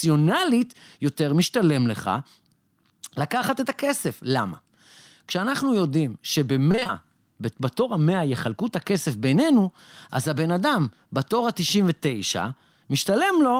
רציונלית יותר משתלם לך לקחת את הכסף. למה? כשאנחנו יודעים שבמאה בתור המאה יחלקו את הכסף בינינו, אז הבן אדם בתור ה-99, משתלם לו